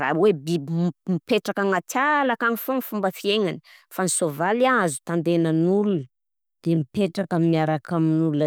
hoe biby mm- mipetraka agnaty ala akagny foana fomba fiaignany fa ny sôvaly an azo tandenan'ol de mipetraka miaraka amin'ol